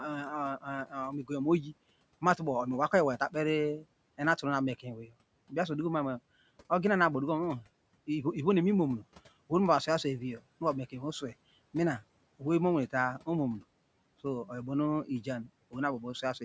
omigouny omo oyi matubo oyi owakeoyi iwaya etakperi enatu now miabomu ekeny eweyo ubi aswei oduko mamu oginana nuabo odukomamu unhu ivo ivonem imomon ohomu vaswey asweyviyo nuwo abo mu ekeny eweyo uswey nina owey nu omonwaneta omomon so oyo ubo nu ijan oweynuabo abo oswey aswey